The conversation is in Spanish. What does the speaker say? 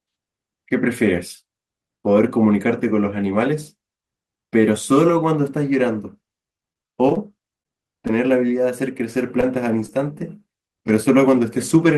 ¿Qué prefieres? ¿Poder comunicarte con los animales, pero solo cuando estás llorando? ¿O tener la habilidad de hacer crecer plantas al instante, pero solo cuando estés súper